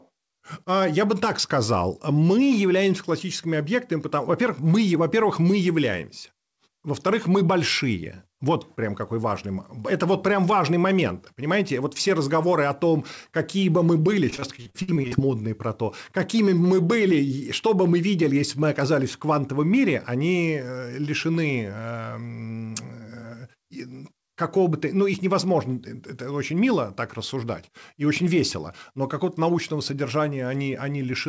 А, я бы так сказал. Мы являемся классическими объектами, потому, во-первых, мы, во-первых, мы являемся. Во-вторых, мы большие. Вот прям какой важный... Это вот прям важный момент. Понимаете, вот все разговоры о том, какие бы мы были, сейчас какие-то фильмы есть модные про то, какими мы были, что бы мы видели, если бы мы оказались в квантовом мире, они э, лишены э, э, какого бы ты, ну, их невозможно, э, это очень мило так рассуждать и очень весело, но какого-то научного содержания они, они